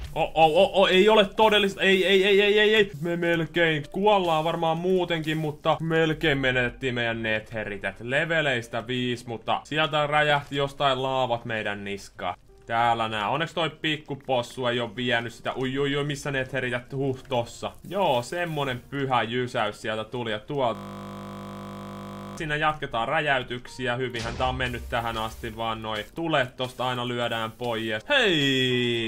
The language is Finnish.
Oh, oh, oh, oh, ei ole todellista, ei, ei, ei, ei, ei, ei. Me melkein kuollaan varmaan muutenkin, mutta melkein menetettiin meidän netheritet, Leveleistä viisi, mutta sieltä räjähti jostain laavat meidän niskaan. Täällä nää. Onneksi toi pikkupossu ei oo vienyt sitä. Ui, ui, ui, missä ne herität? Huh, tossa. Joo, semmonen pyhä jysäys sieltä tuli ja tuolta siinä jatketaan räjäytyksiä. Hyvinhän tää on mennyt tähän asti, vaan noi tulet tosta aina lyödään pois. Hei!